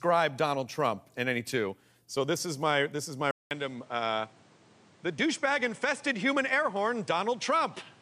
describe Donald Trump in any two. So this is my this is my random uh, the douchebag infested human air horn Donald Trump.